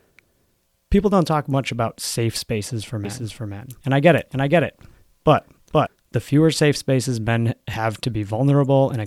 People don't talk much about safe spaces for men, and I get it. But the fewer safe spaces men have to be vulnerable and